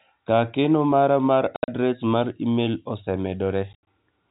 Ka keno mara mar adres mar imel osemedore.